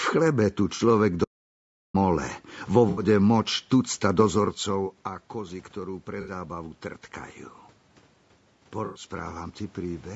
chlebe tu človek mole, vo vode moč tucta dozorcov a kozy, ktorú pre zábavu trtkajú. Porozprávam ti príbeh?